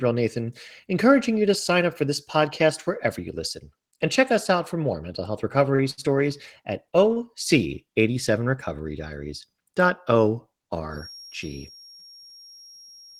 Nathan, encouraging you to sign up for this podcast wherever you listen. And check us out for more mental health recovery stories at oc87recoverydiaries.org.